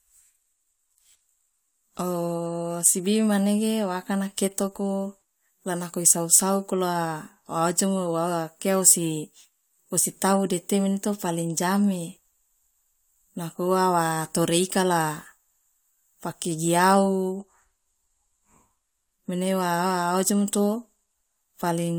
osibi mane waakana ketoko la nako isau sauku la wa ojomo wa okia wosi wosi tabu de teh mene to paling ijame nako uwa wa tore ika la pake giyau mene wa ojomo to paling